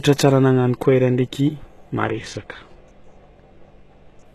tsara anagnan'ny koera ndraikyy maraisaka.